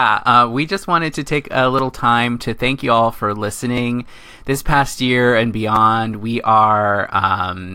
uh, we just wanted to take a little time to thank you all for listening this past year and beyond. We are um,